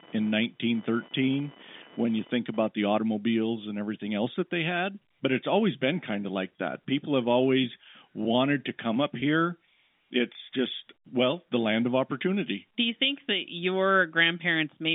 in 1913 when you think about the automobiles and everything else that they had. But it's always been kind of like that. People have always wanted to come up here it's just, well, the land of opportunity. Do you think that your grandparents